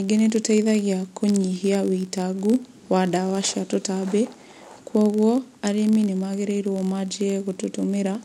ningĩ nĩ tũteithagia kũnyihia wũitangu wa ndawa cia tũtambi. Koguo arĩmi nĩ magĩrĩirwo manjie gũtũtũmĩra,